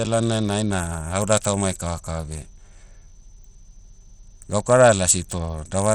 lalnai na aina haoda taumai kavakava beh, gaukara lasi toh